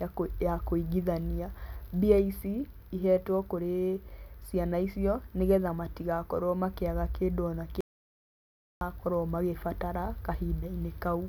ya kũingithania. Mbia ici ihetwo kũrĩ ciana icio nĩgetha matigakorwo makĩaga kĩndũ ona magakorwo magĩbatara kahinda-inĩ kau.